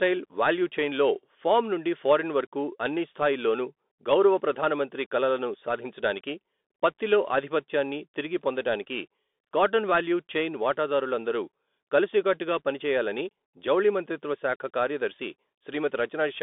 value చైన్లో farm నుండి foreign వరకు అన్ని స్థాయిల్లోనూ గౌరవ ప్రధానమంత్రి కలలను సాధించడానికి, పత్తిలో ఆధిపత్యాన్ని తిరిగి పొందడానికి కాటన్ వాల్యూ చైన్ వాటాదారులందరూ కలిసికట్టుగా పని చేయాలని జౌళి మంత్రిత్వ శాఖ కార్యదర్శి శ్రీమతి రచనా